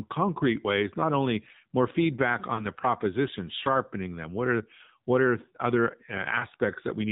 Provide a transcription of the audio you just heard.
concrete ways, not only more feedback on the propositions, sharpening them. What are what are other uh, aspects that we